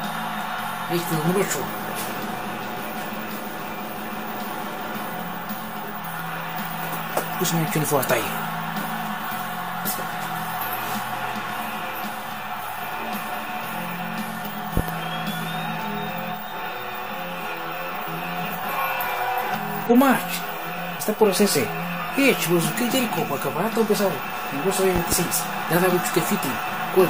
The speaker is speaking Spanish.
Edge 8無事に急に不安対応 o Marte. Está por acesse. Este vos é que é para acabar de pesar. Engrosso 86. Dada luz que fitem. Código.